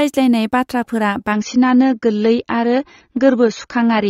रायज्लायनाय बाथ्राफोरा बांसिनानो गोलै आरो गोर्बो सुखाङारि.